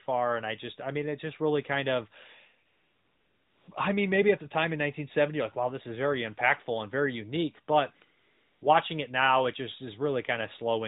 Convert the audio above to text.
far, and I just I mean, it just really kind of I mean, maybe at the time in 1970, like, wow, this is very impactful and very unique, but watching it now, it just is really kind of slow